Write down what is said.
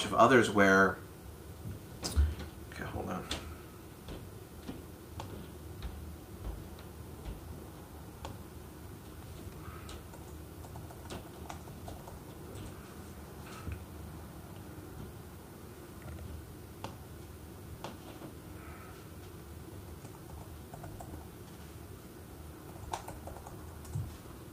of others where